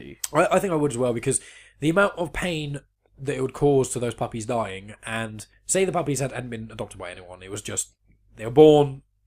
to. I, I think I would as well because the amount of pain that it would cause to those puppies dying and say the puppies had, hadn't been adopted by anyone it was just they were born